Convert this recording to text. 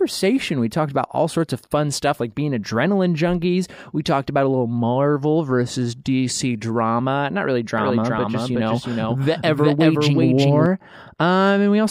conversation. We talked about all sorts of fun stuff like being adrenaline junkies. We talked about a little Marvel versus DC drama. Not really drama, but just, you know, the ever waging war. Um, and we also